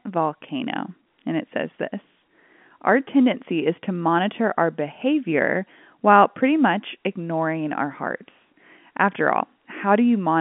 Volcano, and it says this Our tendency is to monitor our behavior while pretty much ignoring our hearts. After all, how do you